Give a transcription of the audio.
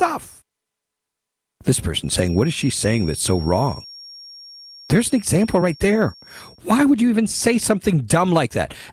stuff? This person saying, What is she saying that's so wrong? There's an example right there. Why would you even say something dumb like that?